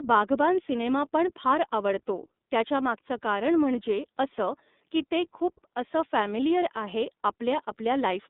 Baghban cinema पण फार आवडतो त्याच्यामागचं कारण म्हणजे असं की ते खूप असं फॅमिलीयरआहे आपल्या आपल्या